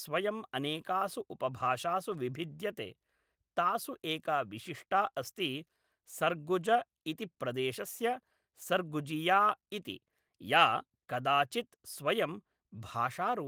स्वयम् अनेकासु उपभाषासु विभिद्यते, तासु एका विशिष्टा अस्ति सर्गुज इति प्रदेशस्य सर्गुजिया इति, या कदाचित् स्वयं भाषारूपेण